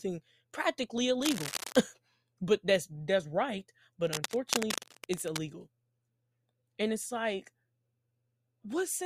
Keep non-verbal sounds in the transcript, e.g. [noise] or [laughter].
practically illegal. [laughs] but that's that's right, but unfortunately, it's illegal. And it's like what sense